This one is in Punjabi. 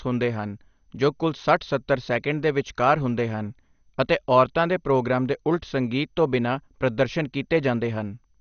ਹੁੰਦੇ ਹਨ ਜੋ ਕੁੱਲ ਸੱਠ ਸੱਤਰ ਸੈਕਿੰਡ ਦੇ ਵਿਚਕਾਰ ਹੁੰਦੇ ਹਨ ਅਤੇ ਔਰਤਾਂ ਦੇ ਪ੍ਰੋਗਰਾਮ ਦੇ ਉਲਟ ਸੰਗੀਤ ਤੋਂ ਬਿਨਾਂ ਪ੍ਰਦਰਸ਼ਨ ਕੀਤੇ ਜਾਂਦੇ ਹਨ।